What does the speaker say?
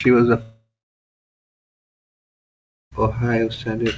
She was the Ohio Senate